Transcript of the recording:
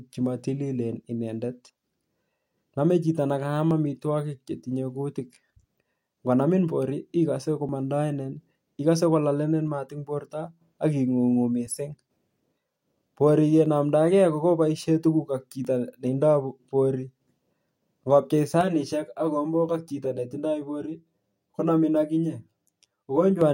chematililen inendet. Name chito nekaam amitwogik chetinyei kutik. Ngonamin bori igose komandainin, igose kolalenin mat eng borto ak ingungu mising. Bori kenamndagei kokeboisie tuguk ak chito netindai bori. Ngopchei sanisiek ak kigombok ak chito ne tindoi bori konamin ak inye. Ugojwani